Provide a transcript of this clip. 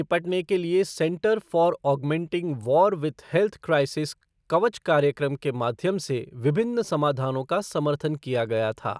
निपटने के लिए centre for augmenting war with health crisis Kavach कार्यक्रम के माध्यम से विभिन्न समाधानों का समर्थन किया गया था।